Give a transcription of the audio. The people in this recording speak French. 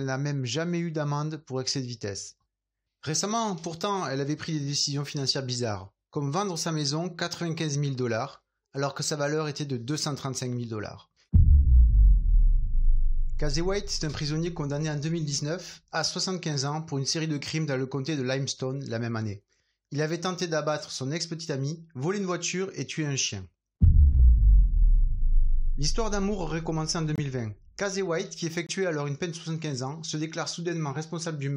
n'a même jamais eu d'amende pour excès de vitesse. Récemment, pourtant, elle avait pris des décisions financières bizarres, comme vendre sa maison 95 000 dollars, alors que sa valeur était de 235 000 dollars. Casey White est un prisonnier condamné en 2019 à 75 ans pour une série de crimes dans le comté de Limestone la même année. Il avait tenté d'abattre son ex petite amie, voler une voiture et tuer un chien. L'histoire d'amour aurait commencé en 2020. Casey White, qui effectuait alors une peine de 75 ans, se déclare soudainement responsable du